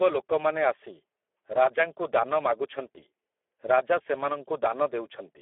ଲୋକମାନେ ଆସି, ରାଜାଙ୍କୁ ଦାନ ମାଗୁଛନ୍ତି, ରାଜା ସେମାନଙ୍କୁ ଦାନ ଦେଉଛନ୍ତି ।